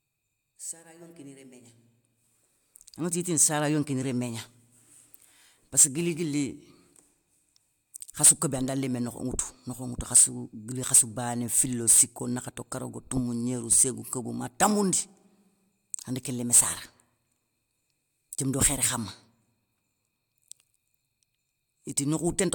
sara yonkini rémé gna, anŋatou iti sara yonkini rémé gna, passkeu guili guili khassou kébi anda lémé nokhon ŋwoutou, nokhou nŋwoutou khassou guili khassou bané; filo, siko nakhato, karago toumou gnérou ségou kobou ma tamoundi, anda kén lémé sara, diom do khéri khama. Iti nokho wouté nta